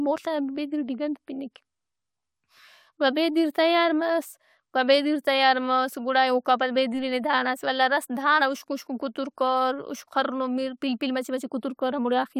موڷ آ بیدیر ئٹی گند پِنِّک۔ وا بیدیر تیار مس۔ گُڑا بیدیر تیار مس گڑا اوکا پد بیدیر ئے نے داھنڑاس۔ ولدا راست داھنڑا اُشکن اشکن کتر کر۔ اُش- خرن مِر- پلپل مچہ مچہ کتر کر ہموڑے آخیر